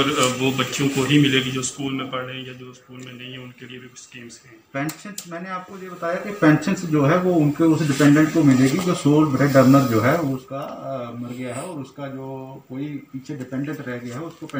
और वो बच्चों को ही मिलेगी जो स्कूल में पढ़ रहे हैं या जो स्कूल में नहीं है उनके लिए भी कुछ स्कीम्स हैं पेंशन मैंने आपको ये बताया कि पेंशन जो है वो उनके उस डिपेंडेंट को मिलेगी जो सोल ब्रेड अर्नर जो है उसका मर गया है और उसका जो कोई पीछे डिपेंडेंट रह गया है उसको